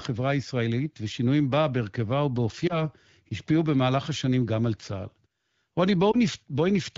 החברה הישראלית, ושינויים בה, בהרכבה ובאופייה, השפיעו במהלך השנים גם על צה"ל. רוני, בואו נפ... בוא נפתח